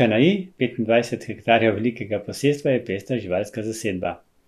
na i petindvajset hektarjev velikega posestva je pestra živalska zasedba.